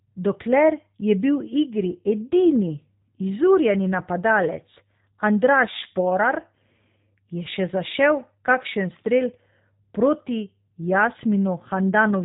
Dokler je bil v igri edini izurjeni napadalec Andraž Šporar, je še zašel kakšen strel proti Jasminu Handanoviću.